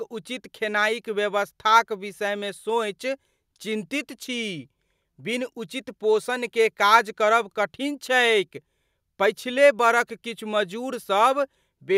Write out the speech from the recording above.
उचित खेनाइक व्यवस्थाक विषयमे सोचि चिन्तित छी। बिनु उचित पोषणकेँ काज करब कठिन छैक, पछिले बरख किछु मजूर सब